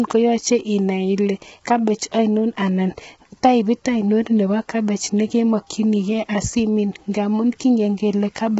koyachei inai ile kabach aino anan typit ainon nebo kabech nekemokchinigei asi ,min ngamun kingen kele kabach